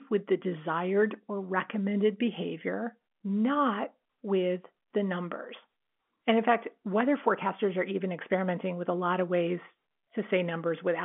with the desired or recommended behavior, not with the numbers. And in fact, weather forecasters are even experimenting with a lot of ways to say numbers without